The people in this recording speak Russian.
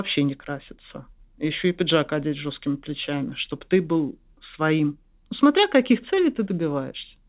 вообще не краситься. Еще и пиджак одеть жесткими плечами, чтобы ты был своим. Ну, смотря каких целей ты добиваешься.